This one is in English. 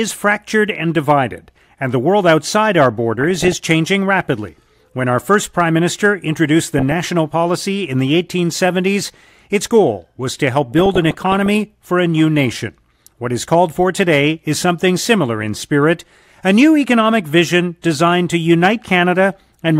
is fractured and divided, and the world outside our borders is changing rapidly. When our first Prime Minister introduced the national policy in the 1870s, its goal was to help build an economy for a new nation. What is called for today is something similar in spirit a new economic vision designed to unite Canada and